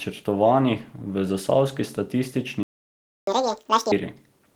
načrtovanih v zasavski statistični regiji, le štiri.